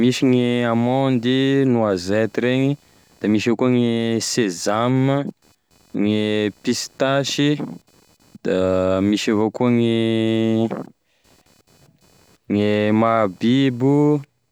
misy gne amandy, noisette reny, da misy avao koa gne sesame gne pistachy da misy avao koa ny gne mahabibo